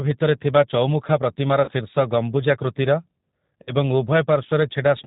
ଭିତରେ ଥିବା ଚୌମୁଖା ପ୍ରତିମାର ଶୀର୍ଷ ଗମ୍ବୁଜାକୃତିର ଏବଂ ଉଭୟ ପାର୍ଶ୍ୱରେ ଛିଡ଼ା